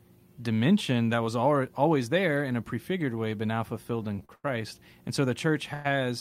dimension that was always there in a prefigured way, but now fulfilled in Christ. And so the church has,